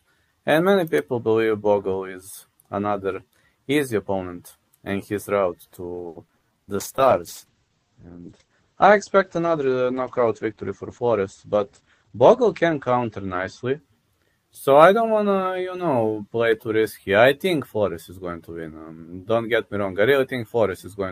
and many people believe Bogle is another easy opponent in his route to the stars. And I expect another uh, knockout victory for Flores, but Bogle can counter nicely. So I don't wanna, you know, play too risky. I think Flores is going to win. Um, don't get me wrong, I really think Flores is going